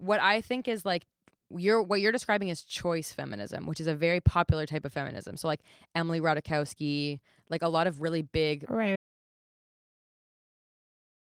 what I think is like you're what you're describing is choice feminism, which is a very popular type of feminism. So like Emily Ratajkowski, like a lot of really big right,